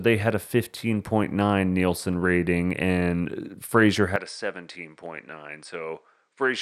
they had a 15.9 Nielsen rating, and Frasier had a 17.9. So, Frasier